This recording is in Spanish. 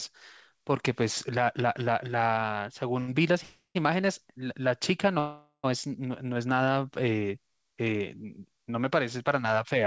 porque pues la, la, la, la, según vi las imágenes, la, la chica no es, no, no es nada, eh, eh, n- no me parece para nada fea,